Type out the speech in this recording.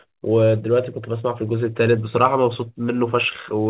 ودلوقتي كنت بسمع في الجزء الثالث بصراحة مبسوط منه فشخ